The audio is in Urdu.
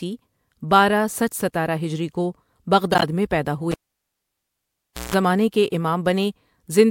بارہ سچ ستارہ ہجری کو بغداد میں پیدا ہوئے زمانے کے امام بنے